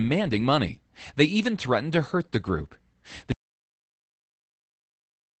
demanding money. They even threatened to hurt the group. The